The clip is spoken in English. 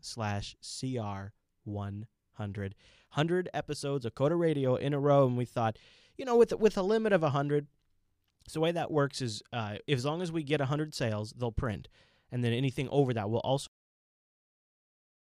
slash CR100. 100 episodes of Coda Radio in a row, and we thought, you know, with, with a limit of 100, so the way that works is uh, as long as we get 100 sales, they'll print. And then anything over that will also